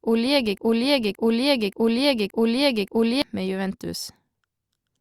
Oljegiganten med Juventus.